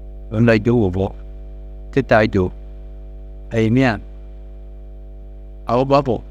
bo ti taa jowu. Eyi mia awo bafu